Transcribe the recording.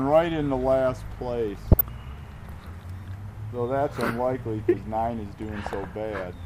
right into last place. Though that's unlikely because 9 is doing so bad.